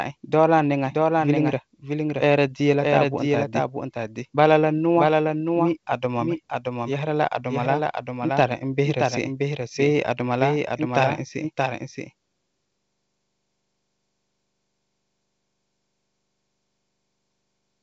e, dɔla a niŋan vileŋera, yɛɛra dia la ti a bo e ti a di, bala la nua mi a duma mɛ yɛsera la a duma la n tari bisera se'em bii a duma la n tari e se'em.